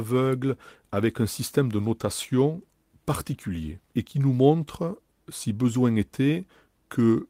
l'aveugle, avec un système de notation particulier, et qui nous montre, si besoin était, que